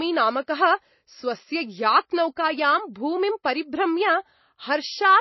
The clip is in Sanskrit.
नामकः स्वस्य याक्नौकायां भूमिं परिभ्रम्य हर्षातिशये